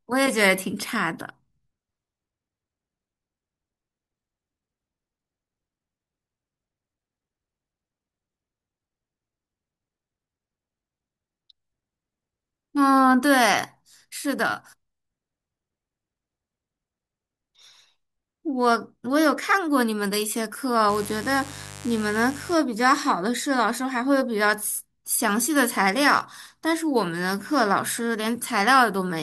我也觉得挺差的。嗯，对，是的，我我有看过你们的一些课，我觉得你们的课比较好的是老师还会有比较详详细的材料，但是我们的课老师连材料都没